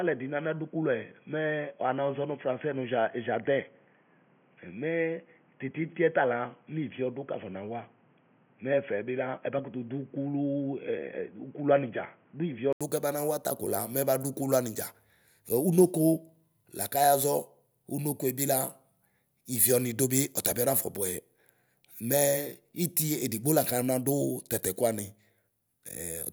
buaaluɛdini anadukuluɛ; mɛɛ wuanɔɔʒɔ nu frasɛ nu zar. Mɛɛ titiɛta la mivi ɔdu kafɔ nawa. Mɛfɛbila ɛba kutudu ukuluu ukulani dʒa duiviɔdu kɛbanawa ta kola mɛbadukulu ani dʒa. Ɔunoko lakayaʒɔ. Unokoe bila ivi ɔnidu bi ɔtabiɔnafɔ bʋɛ. Mɛɛ iti édigbo la kaɔnaduu tatɛkua ni.